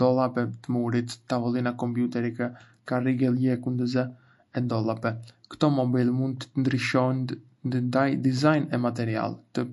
dollapë të murit, tavolina kompjuterike, karrige lëkundëse e dollapë. Ktò mobilje mund të ndryshojndë ndë dizajn e material, të u